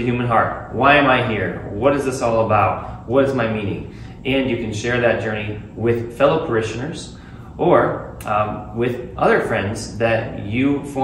human heart. Why am I here? What is this all about? What is my meaning? And you can share that journey with fellow parishioners or um, with other friends that you